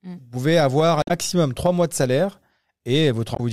Mm. Vous pouvez avoir maximum trois mois de salaire et votre vous